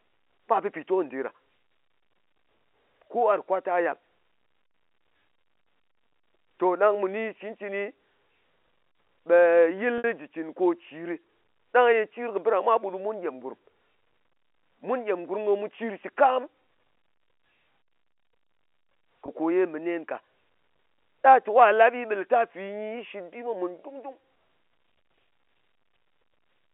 ka, pɨn pìtong ndè ɗa. Ko a ròt kwa ta, ɓe se gha yal. Ɗang mu ni shɨ cɨncɨni, ɓe yɨl jɨ cɨn ko cìr ɗɨ. Ɗang ye cir kɨ b da mwa kɨbut, ɓe mun gyèm gùrm. Mun gyèm gurm ɗo mu cir shɨ kam, kɨ kò yè mɨ nen ka. Ɗa tè ka lap, ɓe lɨtafi nyi shɨt bi mwa mùn dung-dung.